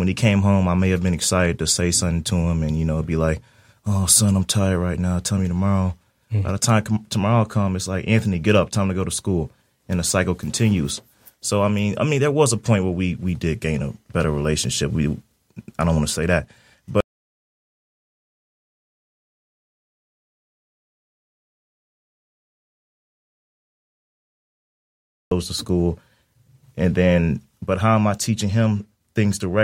when he came home, I may have been excited to say something to him, and you know, be like, "Oh, son, I'm tired right now. Tell me tomorrow." Mm-hmm. By the time com- tomorrow comes, it's like Anthony, get up, time to go to school, and the cycle continues. So I mean, I mean, there was a point where we we did gain a better relationship. We, I don't want to say that, but goes to school, and then but how am I teaching him things directly